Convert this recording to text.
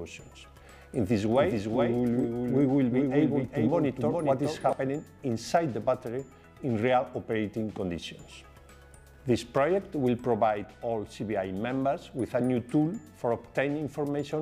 resolutions. In this way, we will, we will be able to monitor what is happening inside the battery in real operating conditions. This project will provide all CBI members with a new tool for obtaining information